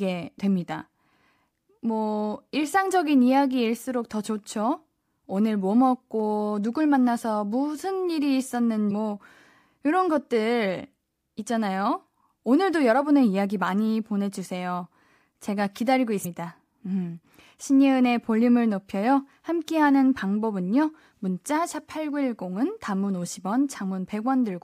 됩니다. 뭐, 일상적인 이야기일수록 더 좋죠? 오늘 뭐 먹고, 누굴 만나서 무슨 일이 있었는지, 뭐, 이런 것들 있잖아요. 오늘도 여러분의 이야기 많이 보내주세요. 제가 기다리고 있습니다. 음, 신예은의 볼륨을 높여요. 함께하는 방법은요. 문자 샵 8910은 단문 50원, 장문 100원